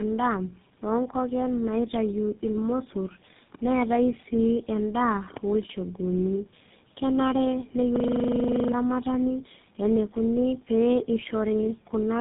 endaa onkoken naitayu ilmosorr neetae sii endaa olchogooni kenare neyiolou olaramatani enikuni pee ishori kuna